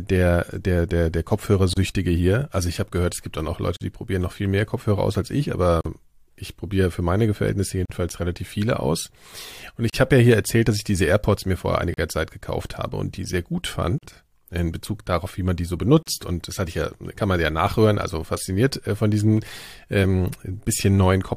der, der, der, der Kopfhörersüchtige hier. Also ich habe gehört, es gibt dann auch Leute, die probieren noch viel mehr Kopfhörer aus als ich, aber ich probiere für meine Verhältnisse jedenfalls relativ viele aus. Und ich habe ja hier erzählt, dass ich diese AirPods mir vor einiger Zeit gekauft habe und die sehr gut fand in Bezug darauf, wie man die so benutzt. Und das hatte ich ja, kann man ja nachhören, also fasziniert äh, von diesem ähm, bisschen neuen